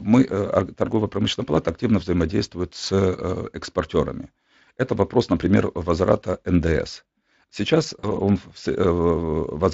е, торгово-промышленная палата активно взаимодействует с экспортерами. Это вопрос, например, возврата НДС. Сейчас он э, возвращается